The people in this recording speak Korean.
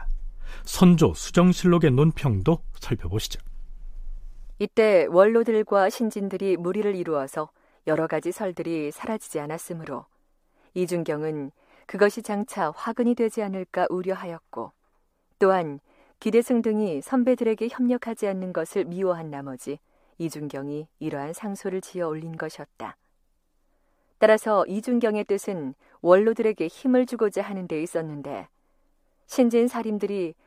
선조 수정실록의 논평도 살펴보시죠. 이때 원로들과 신진들이 무리를 이루어서 여러 가지 설들이 사라지지 않았으므로 이준경은 그것이 장차 화근이 되지 않을까 우려하였고 또한 기대승 등이 선배들에게 협력하지 않는 것을 미워한 나머지 이준경이 이러한 상소를 지어 올린 것이었다. 따라서 이준경의 뜻은 원로들에게 힘을 주고자 하는 데 있었는데 신진 사림들이